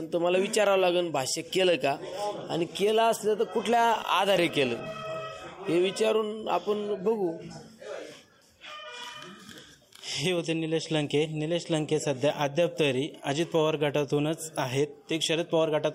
तर मला विचारावं लागेल भाष्य केलं का आणि केलं असलं तर कुठल्या आधारे केलं हे विचारून आपण बघू हे होते निलेश लंके निलेश लंके सध्या अद्याप तरी अजित पवार गटातूनच आहेत ते शरद पवार गटात